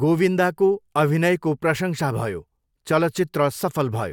गोविन्दाको अभिनयको प्रशंसा भयो, चलचित्र सफल भयो।